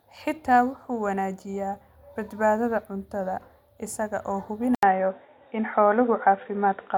Xitaa waxa uu wanaajiyaa badbaadada cuntada isaga oo hubinaya in xooluhu caafimaad